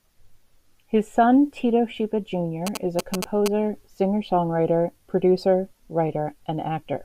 His son Tito Schipa Junior is a composer, singer-songwriter, producer, writer and actor.